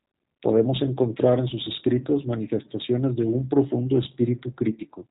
Podemos encontrar en sus escritos manifestaciones de un profundo espíritu crítico.